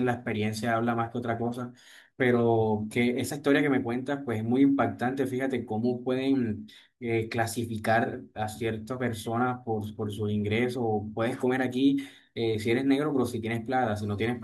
la experiencia habla más que otra cosa, pero que esa historia que me cuentas pues es muy impactante, fíjate cómo pueden eh, clasificar a ciertas personas por, por sus ingresos, puedes comer aquí eh, si eres negro, pero si tienes plata, si no tienes